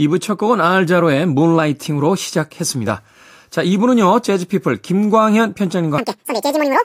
2부 첫 곡은 알자로의 문라이팅으로 시작했습니다. 자, 2부는요. 재즈피플 김광현 편장님과 함께 썬데이 재즈 모닝으로